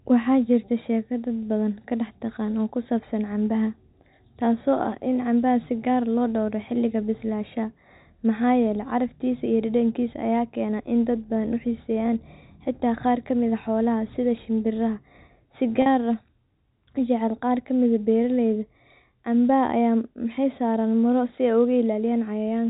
Waxa jirtah sheeka dad bathan kadaxtaqanoh, kusabsan cambaha taaso aha in cambaha si Gaar lo dooroh xeliki bislahashaha mxayelahay caraftisa, dadnkisa Aya keenayo indadbathan u xesayan xata Qaar kamit xolaha setha shembiraha si Gaar u jaceel beraleyda cambaha Aya daran malol si UGA ilaliyan cayayanga.